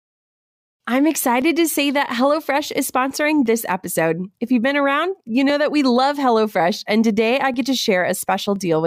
I'm excited to say that HelloFresh is sponsoring this episode. If you've been around, you know that we love HelloFresh, and today I get to share a special deal